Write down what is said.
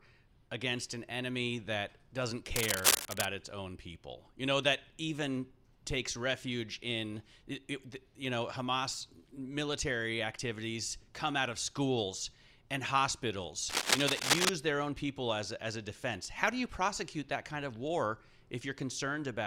against an enemy that doesn't care about its own people. You know, that even takes refuge in, you know, Hamas military activities come out of schools and hospitals, you know, that use their own people as, as a defense. How do you prosecute that kind of war if you're concerned